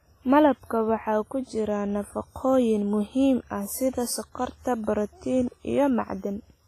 Malabka waxaa ku jira nafaqooyin muhiim ah sida sonkor, borotiin iyo macdan.